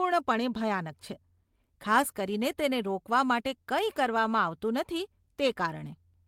સંપૂર્ણપણે ભયાનક છે, ખાસ કરીને તેને રોકવા માટે કંઈ કરવામાં આવતું નથી, તે કારણે.